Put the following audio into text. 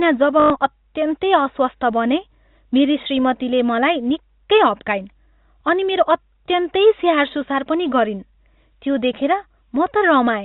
जब म अत्यन्तै अस्वस्थ बनेँ मेरी श्रीमतिले मलाई निकै हप्काइन् अनि मेरो अत्यन्तै स्याहार सुसार पनि गरिन्, त्यो देखेर म त रमाएँ।